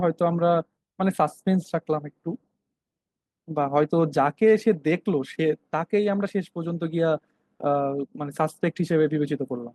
হয়তো আমরা মানে সাসপেন্স রাখলাম একটু বা হয়তো যাকে সে দেখলো সে তাকেই আমরা শেষ পর্যন্ত গিয়া আহ, মানে সাসপেক্ট হিসেবে বিবেচিত করলাম